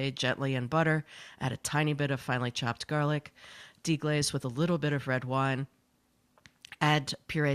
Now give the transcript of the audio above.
gently in butter, add a tiny bit of finely chopped garlic, deglaze with a little bit of red wine, add pureed